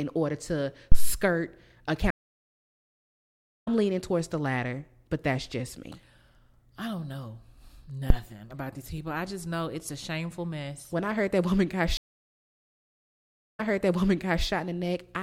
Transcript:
in order to skirt accountability. I'm leaning towards the latter but that's just me. I don't know nothing about these people. I just know it's a shameful mess. When I heard that woman got shot in the neck,